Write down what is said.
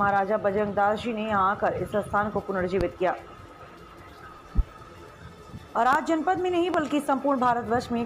महाराजा बजरंग दास जी ने यहाँ आकर इस स्थान को पुनर्जीवित किया और आज जनपद में नहीं बल्कि संपूर्ण भारतवर्ष में